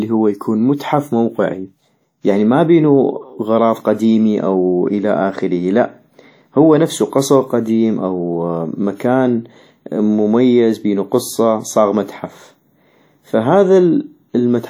الي هو يكون متحف موقعي ، يعني ما بينو غراض قديمي او الى اخره لأ، هو نفسو قصغ قديم أو مكان مميز بينو قصة صاغ متحف، فهذا المتحف